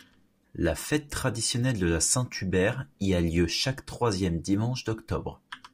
La fête traditionnelle de la Saint-Hubert y a lieu chaque troisième dimanche d'octobre.